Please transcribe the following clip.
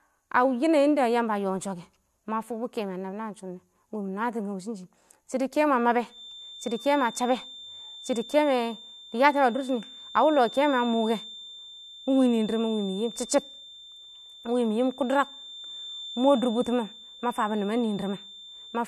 a da yamba a yɔ shɔ kɛ, ma fʊk bɔ kɛmwɛ a nab naan shʊ wɔ, wɪ mɪ nwatɔ shɪn shɪ, shɪdɔ kɛmwɛ a mabɛ, shɪdɔ kɛmwɛ a chabbɛ, shɪdɔ kɛmwɛ dɪ yatɔ yaam a dʊrshɪn nɪ, a wɪ lɔ kɛmwɛ a mʊkɛ, nɪɪn dɪrr mɪn wɪ dɪ shɔ chid chid, ɪng wɪ mɪ yɪɪm kʊdʊrak, ɪng mɔ dʊrbʊtɪmɪn ma fabɔ nɪman nɪɪn dɪrr mɪn, na